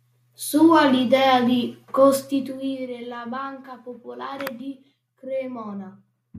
Sua l'idea di costituire la Banca Popolare di Cremona.